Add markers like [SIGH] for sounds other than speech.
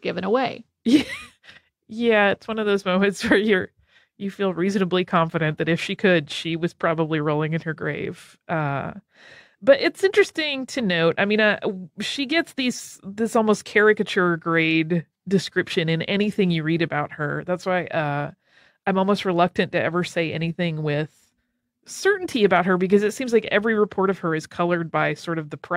given away. Yeah. [LAUGHS] yeah, it's one of those [LAUGHS] moments where you're you feel reasonably confident that if she could, she was probably rolling in her grave. Uh, but it's interesting to note. I mean, uh, she gets these this almost caricature grade description in anything you read about her. That's why uh, I'm almost reluctant to ever say anything with certainty about her because it seems like every report of her is colored by sort of the